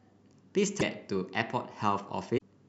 please tell get to Airport Health Office